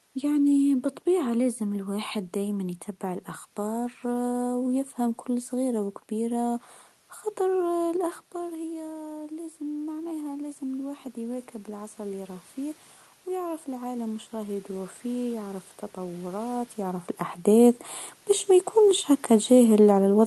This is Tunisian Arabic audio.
يعني بطبيعة لازم الواحد دايما يتبع الأخبار ويفهم كل صغيرة وكبيرة خطر الأخبار هى لازم معناها لازم الواحد يواكب العصر اللي راه فيه ويعرف العالم واش راح يدور فيه يعرف تطورات يعرف الأحداث بيش ميكونش هاكا جاهل على الوضع